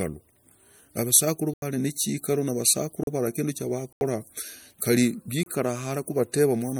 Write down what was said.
nichikalo na vasakuru vara kindu chavakora kari vikara hala vateva mwana